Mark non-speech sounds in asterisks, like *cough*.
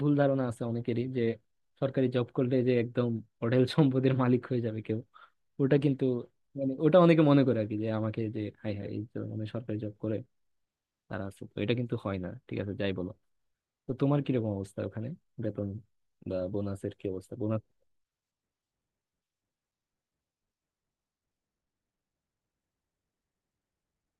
ভুল ধারণা আছে অনেকেরই যে সরকারি জব করলে যে একদম হোটেল *laughs* সম্পদের মালিক হয়ে যাবে কেউ ওটা কিন্তু মানে ওটা অনেকে মনে করে আর কি যে আমাকে যে হাই হাই এই তো মানে সরকারি জব করে তারা আছে তো এটা কিন্তু হয় না ঠিক আছে যাই বলো তো তোমার কিরকম অবস্থা ওখানে বেতন বা বোনাসের কি অবস্থা বোনাস